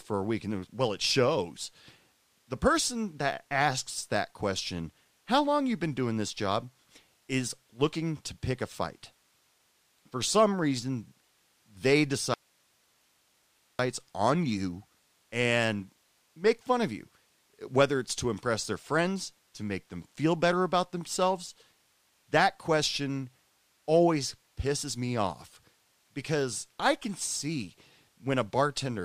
for a week, and it was, well, it shows. The person that asks that question, how long you have been doing this job, is looking to pick a fight. For some reason, they decided sights on you and make fun of you, whether it's to impress their friends, to make them feel better about themselves. That question always pisses me off because I can see when a bartender